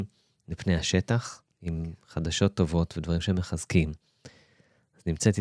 לפני השטח עם חדשות טובות ודברים שמחזקים. אז נמצאת